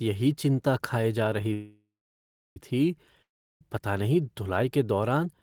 यही चिंता खाए जा रही थी पता नहीं धुलाई के दौरान